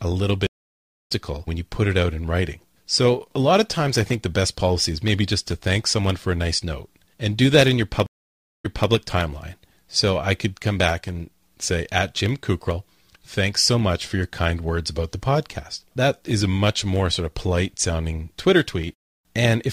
a little bit egotistical when you put it out in writing. So, a lot of times, I think the best policy is maybe just to thank someone for a nice note and do that in your public timeline. So, I could come back and say, at Jim Kukral, Thanks so much for your kind words about the podcast. That is a much more sort of polite sounding Twitter tweet. And if